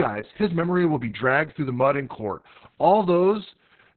guys, his memory will be dragged through the mud in court. All those